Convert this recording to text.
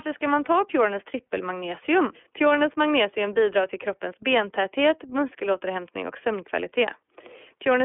ska man ta Pureness trippelmagnesium? Pureness magnesium bidrar till kroppens bentäthet, muskelåterhämtning och sömnkvalitet. Pureness